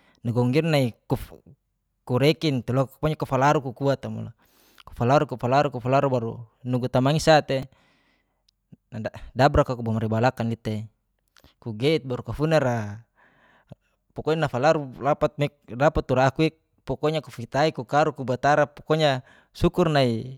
Nagonggong ira nai korekin tei loka pokoknya kofalaru kukua tei mo. Kofalaru kofalaru kofalaru baru nugu tamanga i'sa tei dabrak aku bomari balakan li tei, kugeit baru kafunara pokoknya nafalaru rapat rapat torakue pokoknya kufitai kokaru kobatara pokoknya sukur nai